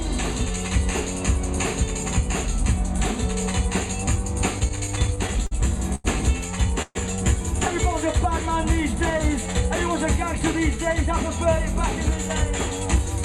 Everyone's a bad man these days Everyone's a gangster these days I prefer it back in the day